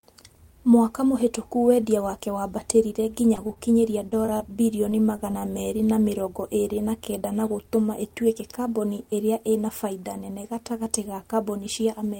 mwaka mũhĩtũku wendia wake wambatĩrire nginya gũkinyĩrĩa dora bilioni magana merĩ na mĩrongo ĩrĩ na kenda na gũtũma ĩtuĩke kambuni ĩrĩa ĩna faida nene gatagatĩ ga kambuni cia